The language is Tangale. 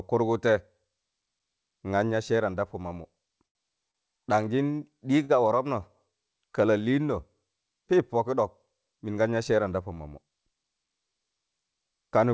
kụrgụtẹ ngan ya sẹẹran da pọ mamụ ɗanjịn ɗị ga wọrọbnọ ka la lịịnnọ pịp pọkị ɗọk mịn gan ya sẹẹramda pọ mamụ kanụ